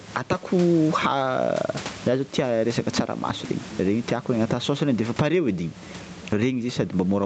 atako ha- za zao tia resaka tsaramaso regny, regny tiàko ata saosy regny de fa pare edy, regny izy sady mba